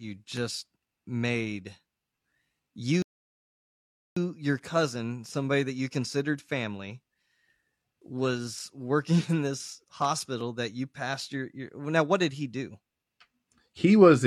you just made. You, your cousin, somebody that you considered family, was working in this hospital that you passed your, your now what did he do? He was